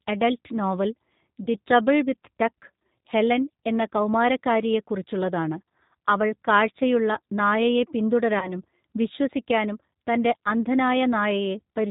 Adult novel, the trouble with Tuck, Helen എന്ന കൗമാരക്കാരിയെ കുറിച്ചുള്ളതാണ്. അവൾ കാഴ്ചയുള്ള നായയെ പിന്തുടരാനും വിശ്വസിക്കാനും തന്റെ അന്ധനായ നായയെ